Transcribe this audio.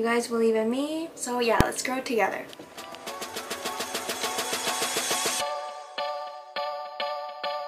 guys believe in me, so yeah, let's grow together.